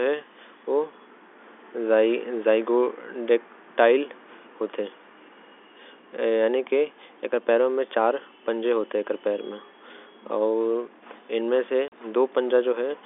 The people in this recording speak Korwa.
पंजा होथे। जेकर दो पंजा